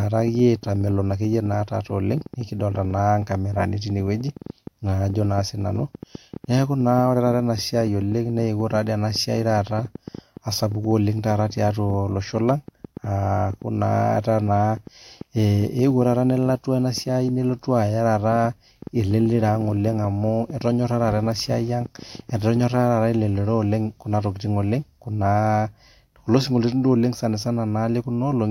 taayie aitamelon akeyie naa taata oleng'. Nikidolta naa nkamerani tinewueji naakajo naa sinanu. Neaku naa ore taata enasiai oleng' neepuo taadoi enasiai taata asapuku oleng' tata tiatua olosho lang' aaku naa etaa naa eeh epuo tata nelatu enasiai nelotu aya tataa elelero ang' amu etonyorra tata enasiai ang', etonyorra taata elelero oleng' kuna tokitin oleng', kunaa kulo sinkolioitin duo oleng'  sanasana naa lekunaolong'i